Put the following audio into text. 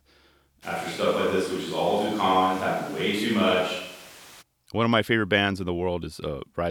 after stuff like this, which is all too common. It's happened way too much. One of my favorite bands in the world is uh, Rise